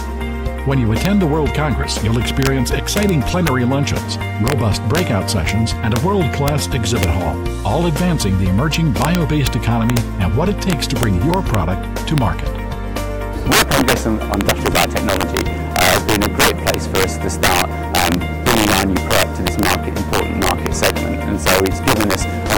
when you attend the World Congress, you'll experience exciting plenary luncheons, robust breakout sessions, and a world class exhibit hall, all advancing the emerging bio based economy and what it takes to bring your product to market. Welcome, on on Industrial Biotechnology uh, has been a great place for us to start um, bringing our new product to this market, important market segment. And so it's given us an